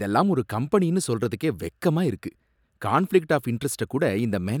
இதெல்லாம் ஒரு கம்பெனின்னு சொல்றதுக்கே வெக்கமா இருக்கு! கான்ஃப்ளிக்ட் ஆஃப் இண்டரஸ்ட கூட இந்த